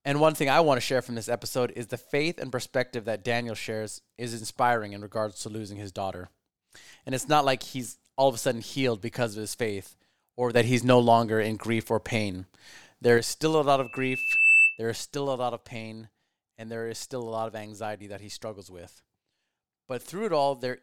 And one thing I want to share from this episode is the faith and perspective that Daniel shares is inspiring in regards to losing his daughter. And it's not like he's all of a sudden healed because of his faith or that he's no longer in grief or pain. There is still a lot of grief, there is still a lot of pain, and there is still a lot of anxiety that he struggles with. But through it all, there